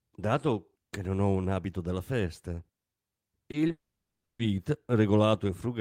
dato che non ho un abito della festa. il vita, regolato e